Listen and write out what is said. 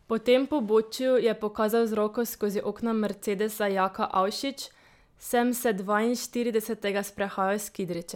Po tem pobočju, je pokazal z roko skozi okno mercedesa Jaka Avšič, sem se dvainštiridesetega sprehajal s Kidričem.